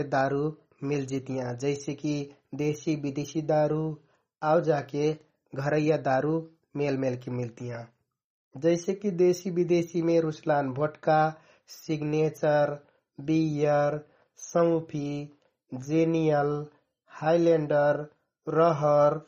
दारु मिलजितियाँ जइसेकि देशी, बिदेशी दारु आउ जाके घरैया दारु मेलमेलके मिलतियाँ । जइसेकि देशी, विदेशीमे रुसलान भोटका, सिग्‍नेचर, बियर, सौफि, जेनियल, हाइलेन्डर, रहर,